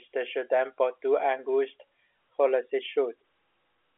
نوشتهشدن با دو انگشت، خلاصه شد